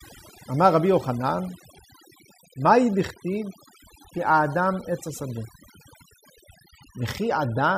אמר רבי יוחנן, מהי דכתיב כי האדם עץ השדה? וכי אדם